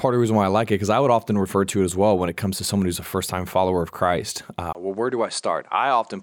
part of the reason why I like it because I would often refer to it as well when it comes to someone who's a first-time follower of Christ. Uh, well, where do I start? I often